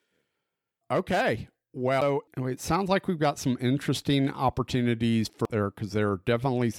okay. Well, so it sounds like we've got some interesting opportunities for there because there are definitely